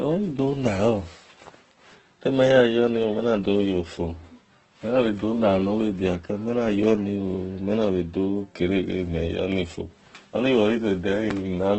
mhe gi yoni fo mhe na bhe do ba-eno diale e, unabhe do yaoni fo, oni bho-ghi zede mie